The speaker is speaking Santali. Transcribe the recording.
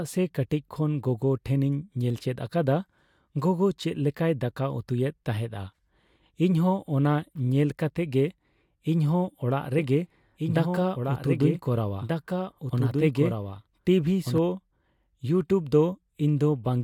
ᱥᱮ ᱠᱟᱹᱴᱤᱡ ᱠᱷᱚᱱ ᱜᱚᱜᱚ ᱴᱷᱮᱱᱤᱧ ᱧᱮᱞ ᱪᱮᱫ ᱟᱠᱟᱫᱟ, ᱜᱚᱜᱚ ᱪᱮᱫ ᱞᱮᱠᱟᱭ ᱫᱟᱠᱟ ᱩᱛᱩᱭᱮᱫ ᱛᱟᱦᱮᱸᱫᱼᱟ ᱤᱧᱦᱚᱸ ᱚᱱᱟ ᱧᱮᱞ ᱠᱟᱛᱮᱜ ᱜᱮ ᱤᱧᱦᱚ ᱚᱲᱟᱜ ᱨᱮᱜᱮ ᱫᱟᱠᱟ ᱩᱛᱩ ᱫᱚᱧ ᱠᱚᱨᱟᱣᱟ, ᱚᱱᱟ ᱛᱮᱜᱮ ᱴᱤᱵᱷᱤ ᱥᱳ ᱤᱭᱩᱴᱤᱭᱩᱵᱽ ᱫᱚ ᱤᱧᱫᱚ ᱵᱟᱝᱼᱤᱧ